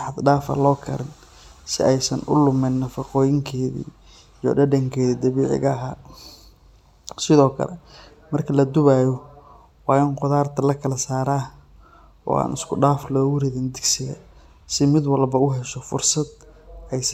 xad dhaaf ah loo karin si aysan u lumin nafaqooyinkeedii iyo dhadhankeedii dabiiciga ahaa. Sidoo kale, marka la dubayo, waa in qudaarta la kala saaraa oo aan si isku dhafan loogu ridin digsiga si mid walba u hesho fursad ay si